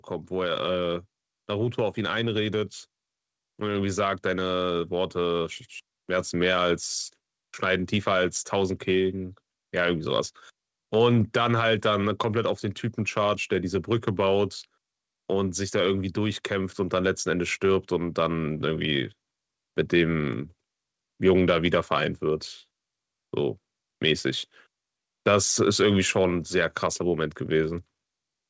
bekommt, wo er äh, Naruto auf ihn einredet Und irgendwie sagt, deine Worte sch- schmerzen mehr als, schneiden tiefer als tausend Kehlen. Ja, irgendwie sowas. Und dann halt dann komplett auf den Typen charge, der diese Brücke baut und sich da irgendwie durchkämpft und dann letzten Endes stirbt und dann irgendwie mit dem Jungen da wieder vereint wird. So mäßig. Das ist irgendwie schon ein sehr krasser Moment gewesen.